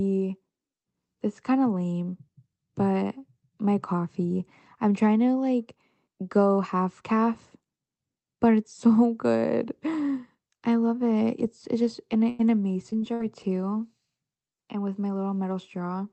be this kind of lame, but my coffee. I'm trying to like go half caf but it's so good. I love it. It's, it's just in a, in a mason jar too, and with my little metal straw.